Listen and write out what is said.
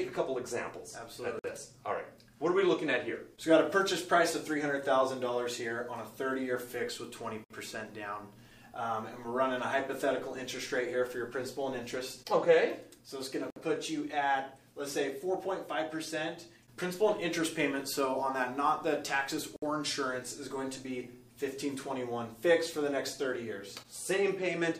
a couple examples Absolutely. of this. All right. What are we looking at here? So we got a purchase price of $300,000 here on a 30-year fix with 20% down. Um, and we're running a hypothetical interest rate here for your principal and interest. Okay. So it's going to put you at, let's say, 4.5%. Principal and interest payment, so on that, not the taxes or insurance, is going to be 1521 fixed for the next 30 years. Same payment